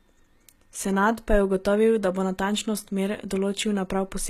Senad pa je ugotovil, da bo natančnost mer določil na prav